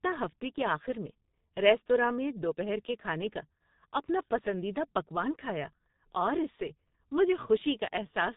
ہفتے کے آخر میں ریستوراں میں دوپہر کے کھانے کا اپنا پسندیدہ پکوان کھایا، اور اس سے مجھے خوشی کا احساس